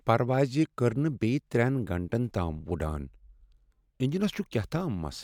پرواز کر نہٕ بیٚیہ ترٛیٚن گھنٹن تام اڑان۔ انجنس چُھ كیاہتام مسلہٕ۔